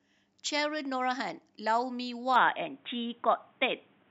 Cheryl Noronha Lou Mee Wah and Chee Kong Tet